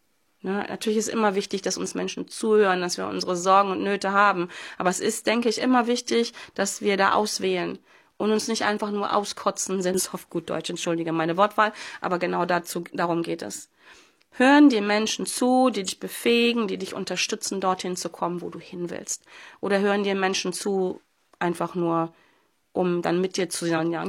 Ja, ne, natürlich ist immer wichtig, dass uns Menschen zuhören, dass wir unsere Sorgen und Nöte haben. Aber es ist, denke ich, immer wichtig, dass wir da auswählen und uns nicht einfach nur auskotzen, sinnlos auf gut Deutsch, entschuldige meine Wortwahl, aber genau dazu, darum geht es. Hören dir Menschen zu, die dich befähigen, die dich unterstützen, dorthin zu kommen, wo du hin willst. Oder hören dir Menschen zu, einfach nur, um dann mit dir zusammen zu sagen,